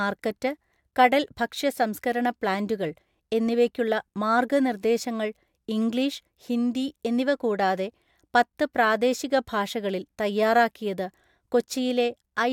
മത്സ്യമാര്‍ക്കറ്റ്, കടല്‍ ഭക്ഷ്യ സംസ്കരണ പ്ലാന്റുകള്‍ എന്നിവയ്ക്കുള്ള മാർഗനിർദേശങ്ങള്‍ ഇംഗ്ലീഷ്, ഹിന്ദി എന്നിവ കൂടാതെ പത്ത് പ്രാദേശിക ഭാഷകളില്‍ തയ്യാറാക്കിയത് കൊച്ചിയിലെ